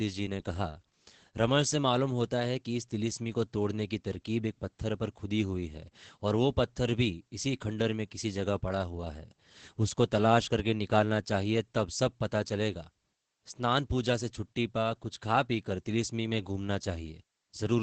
जी ने कहा रमल से मालूम होता है कि इस तिलिस्मी को तोड़ने की तरकीब एक पत्थर पर खुदी हुई है और वो पत्थर भी इसी खंडर में किसी जगह पड़ा हुआ है उसको तलाश करके निकालना चाहिए तब सब पता चलेगा स्नान पूजा से छुट्टी पा कुछ खा पी कर तिलिस्मी में घूमना चाहिए जरूर